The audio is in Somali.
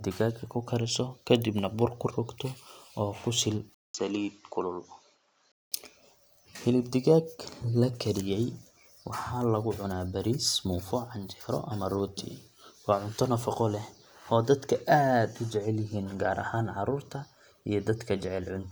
digaagga karkariso, kadibna bur ku rogto oo ku shiil saliid kulul. Hilib digaag la kariyay waxaa lagu cunaa bariis, muufo, canjeero ama rooti. Waa cunto nafaqo leh oo dadka aad u jecel yihiin, gaar ahaan caruurta iyo dadka jecel